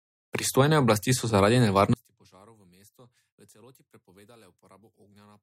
Pristojne oblasti so zaradi nevarnosti požarov v mestu v celoti prepovedale uporabo ognja na